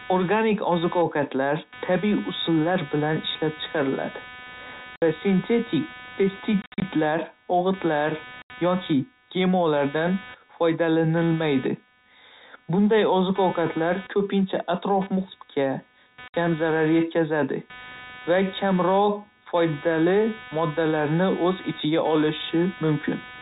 ﻿Organik oziq-ovkatlar tabiiy usullar bilan ishlab chiqariladi va sintetik pestitsidlar ogʻitlar yoki gemolardan foydalanilmaydi. Bunday oziq-ovqatlar koʻpincha atrof muhitga, kam zarar yetkazadi va kamroq foydali moddalarni oʻz ichiga olishi mumkin.